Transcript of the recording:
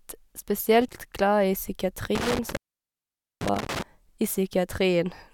spesielt glad i psykiatrien, i psykiatrien